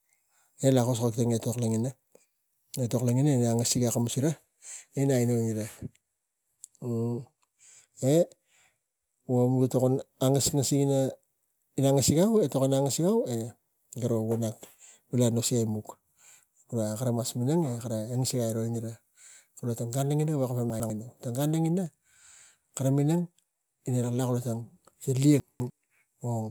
ne lakos kak tang etok logina, etok logina gi veko ro rik akamusi ra. E vog miga tokon etok angas ngasig mig angasig au e mik e gara e nak vila nos emuk. Gara va kara mas minang ro e angasig gai ro ira. Gura tang gan logina ga patakai kara minang e laklak kula tang gim